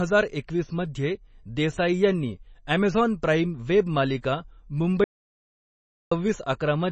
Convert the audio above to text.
हजार एकवीस मध्ये, द्येसाई यांनी अमेझॉन प्राइम वेब मालिका मुंबई सव्हीस अकरा